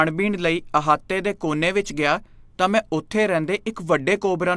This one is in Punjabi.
ਛਾਣਬੀਣ ਲਈ ਅਹਾਤੇ ਦੇ ਕੋਨੇ ਵਿੱਚ ਗਿਆ, ਤਾਂ ਮੈਂ ਉੱਥੇ ਰਹਿੰਦੇ ਇੱਕ ਵੱਡੇ ਕੋਬਰਾ